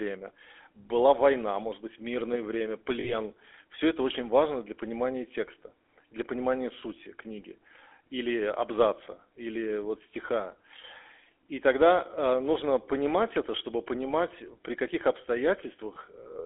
время, была война, может быть, мирное время, плен. Все это очень важно для понимания текста, для понимания сути книги или абзаца, или вот стиха. И тогда э, нужно понимать это, чтобы понимать, при каких обстоятельствах э,